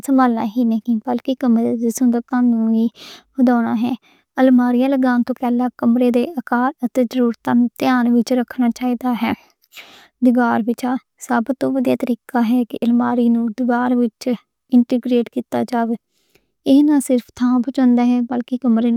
سنبھالنا ہی نہیں بلکہ کمرے دے انتظام نوں ہینڈل کرنا ہے۔ الماریاں لگان توں پہلا کمرے دے اَکار تے ضروریات دِیاں وِچ رکھنا چاہیدا ہے۔ دیوار وچ سب توں ودھیا طریقہ ہے۔ کہ الماریاں نوں دیوار وچ انٹیگریٹ کیتا جاوے۔ ایہہ نہ صرف تھاں بچان دے ہن، بلکہ کمرے